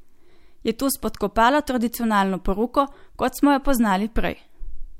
Je to spodkopalo tradicionalno poroko, kot smo jo poznali prej?